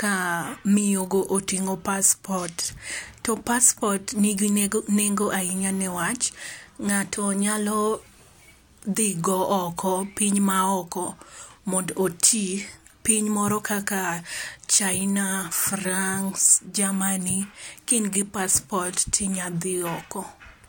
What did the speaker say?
ka miyogo otingo paspot to paspot nigi nego nigi nengo niwach ng'ato nyalo dhi go oko piny ma oko mond oti piny moro kaka chaina, frangs, ,Jaman ka in gi paspot tinya dhi oko.